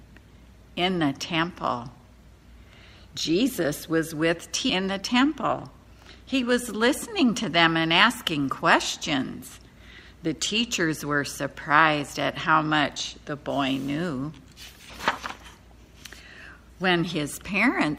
In the temple. Jesus was with in the temple. He was listening to them and asking questions. The teachers were surprised at how much the boy knew. When his parents